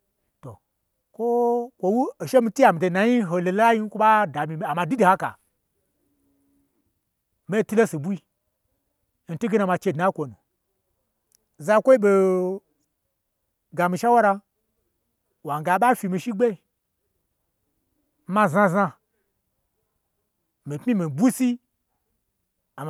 to kwo kwo wu, che mii twu nyai, mito n nayi ho lolo lai n kwo ɓa damyi n mii amma dwu de haka, mei twu lon subwui, n twugena ma che dna n kwonu, zakwoi ɓo gami shaura, wange aɓa fyi mii shigbe, ma znazna mii pmyi mi-i bwusi, amma